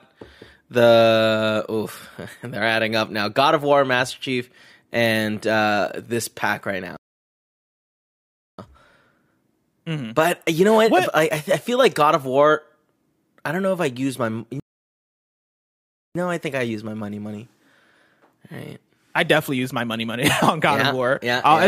the oof, they're adding up now. God of War, Master Chief, and uh, this pack right now. Mm-hmm. But you know what? what? I I feel like God of War. I don't know if I use my. You know, I think I use my money money. All right. I definitely use my money money on God yeah, of War. Yeah, uh, yeah